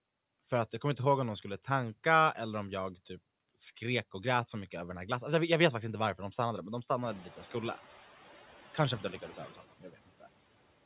för att jag kommer inte ihåg om de skulle tanka eller om jag typ skrek och grät så mycket över den här glassen. Alltså jag, vet- jag vet faktiskt inte varför de stannade där, men de stannade dit jag skulle. Kanske för att jag lyckades övertala dem, jag vet inte.